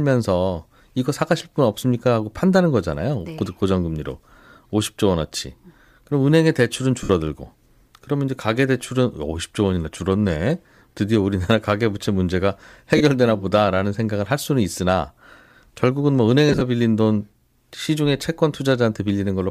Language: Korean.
팔면서 이거 사가실 분 없습니까 하고 판다는 거잖아요. 네. 고정금리로 50조 원어치. 그럼 은행의 대출은 줄어들고 그러면 이제 가계 대출은 50조 원이나 줄었네. 드디어 우리나라 가계부채 문제가 해결되나 보다라는 생각을 할 수는 있으나 결국은 뭐 은행에서 빌린 돈 시중에 채권 투자자한테 빌리는 걸로